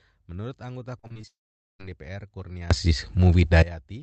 Menurut anggota Komisi DPR Kurniasis Muvidayati,